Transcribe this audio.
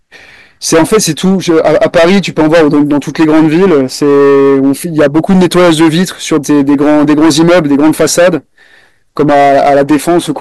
c'est en fait c'est tout. Je- à, à Paris, tu peux en voir ou dans, dans toutes les grandes villes. C'est, on fait- il y a beaucoup de nettoyage de vitres sur des, des grands, des grands immeubles, des grandes façades. Comme à, à la Défense ou